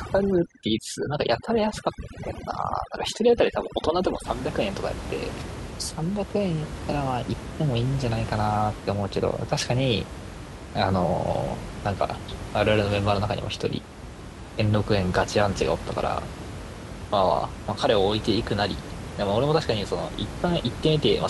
かかるって言いつつ、なんかやたら安かったんな。なんか一人当たり多分大人でも300円とかやって、300円やったらまあ行ってもいいんじゃないかなって思うけど、確かに、あのーなんか、我々のメンバーの中にも一人、兼六園ガチアンチがおったから、まあまあ、まあ、彼を置いていくなり、でも俺も確かにその、一旦行ってみて、まあ